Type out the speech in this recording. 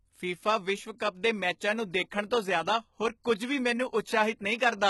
FIFA ਵਿਸ਼ਵ cup ਦੇ ਮੈਚਾਂ ਨੂੰ ਦੇਖਣ ਤੋਂ ਜ਼ਿਆਦਾ ਹੋਰ ਕੁੱਝ ਵੀ ਮੈਨੂੰ ਉਤਸ਼ਾਹਿਤ ਨਹੀਂ ਕਰਦਾ।